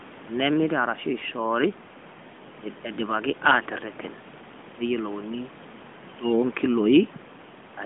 nemiri arashu eishoori eidipaki aaterreten neyiolouni duo nkiloi